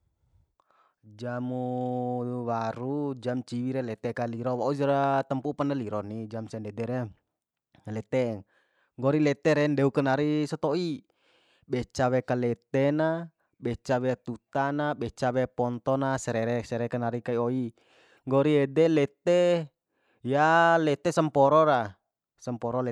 jamo waru jam ciwi re lete ka liro waujara tampu'u pana liro ni jam sandede re lete nggori lete re ndeu ka nari satoi beca wea kaletena beca weak tuta na beca weak ponto na sarere sare kanari kai oi nggori ede lete ya lete samporo ra samporo